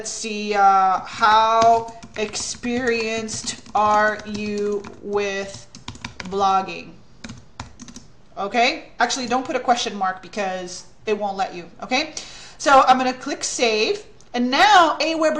see, uh, how experienced are you with blogging? Okay, actually don't put a question mark because it won't let you, okay? So I'm gonna click save and now is